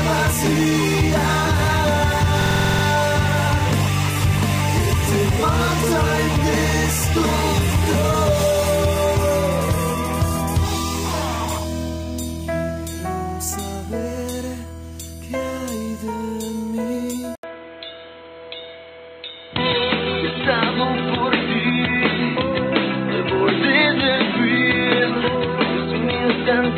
de mí. Estado por ti, me borde del fin, es un instante.